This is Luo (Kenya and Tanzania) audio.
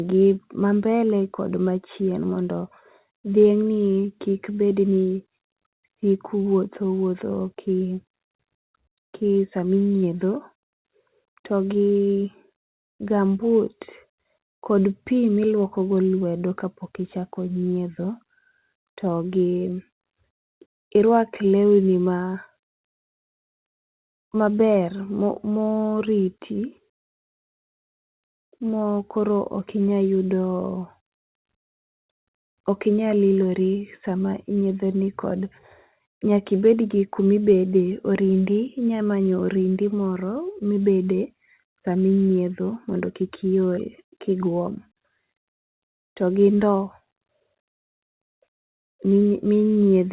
gi ma mbele kod machien. Mondo dhiang' ni kik bedni sik wuotho wuotho gi sami nyiedho, to gi gum boot kod pi miluoko go lwedo kapok ichako nyiedho. To gi irwak lewni ma maber mo moriti mo koro okinya yudo okinyal lilori e sama inyietho ni kod nyakibed gi kumibede orindi. Inya manyo orindi moro mibede saminyiedho mondo kik iol kiguom, togi ndo minyiedhe